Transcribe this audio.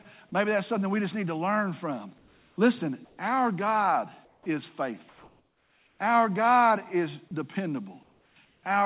maybe that's something we just need to learn from. Listen, our God is faithful. Our God is dependable. Our